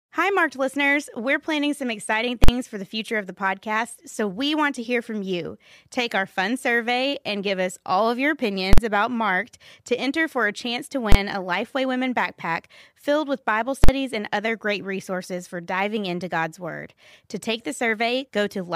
Hi, Marked listeners. We're planning some exciting things for the future of the podcast, so we want to hear from you. Take our fun survey and give us all of your opinions about Marked to enter for a chance to win a Lifeway Women backpack filled with Bible studies and other great resources for diving into God's Word. To take the survey, go to